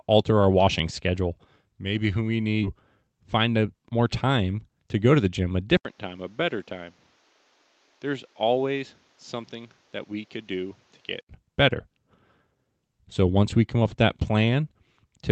alter our washing schedule. Maybe we need find a more time to go to the gym, a different time, a better time. There's always something that we could do to get better. So once we come up with that plan to